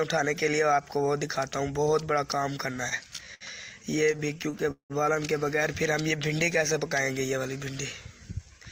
उठाने के लिए आपको वो दिखाता हूँ बहुत बड़ा काम करना है ये भी क्योंकि बालन के बगैर फिर हम ये भिंडी कैसे पकाएंगे ये वाली भिंडी